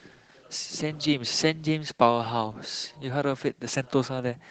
send James send James powerhouse you heard of it the Sentosa there